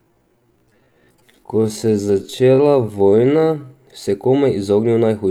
Ko se je začela vojna, se je komaj izognil